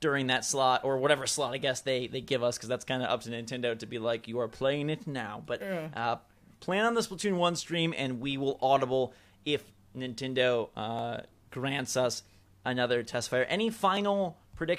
during that slot or whatever slot I guess they they give us because that's kind of up to Nintendo to be like you are playing it now. But yeah. uh, plan on the Splatoon one stream and we will audible if Nintendo uh, grants us another test fire. Any final